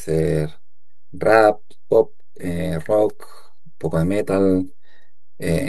ser rap, pop, eh, rock, un poco de metal, eh,